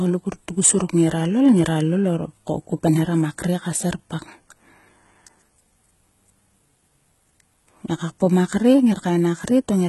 tgoluk ruk tgus ngira lol. Ngira lol ko penherom a kre ka serpak. Ngiak ka kpom a kre. ngir kain a kre to ngira